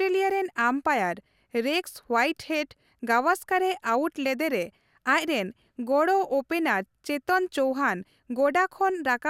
Australia ᱨᱮᱱ umpire Rex Whitehead ᱜᱟᱣᱟᱥᱠᱟᱨᱮ out ᱞᱮᱫᱮ ᱨᱮ ᱟᱡ ᱨᱮᱱ ᱜᱚᱲᱚ ᱳᱯᱮᱱᱟᱨ ᱪᱮᱛᱚᱱ ᱪᱳᱣᱦᱟᱱ ᱜᱚᱰᱟ ᱠᱷᱚᱱ